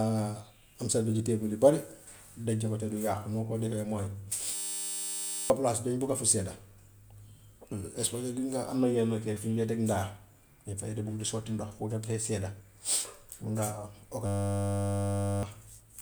am sa lu bari denc ko te du yàqu, noo ko defee mooy. palaa dañ bugga fu sedda, am na yenn kay fuñ dee teg ndaa, dañ fay di bugg di sotti ndox foofu daf koy sedda mun ngaa organize pax